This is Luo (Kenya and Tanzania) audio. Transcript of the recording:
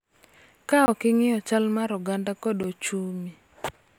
Ka ok ing�iyo chal mar oganda kod ochumi.